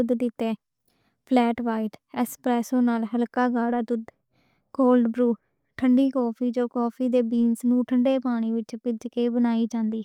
جاندی ہے۔ Flat white espresso نال ہلکا دودھ۔ کولڈ برو کوفی دے بینز نوں ٹھنڈے پانی نال ملا کے بنائی جاندی